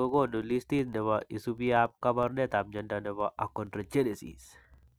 ko konu listiit ne isubiap kaabarunetap mnyando ne po Achondrogenesis.